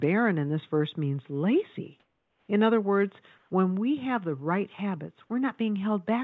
barren in this verse means lazy. In other words, when we have the right habits, we're not being held back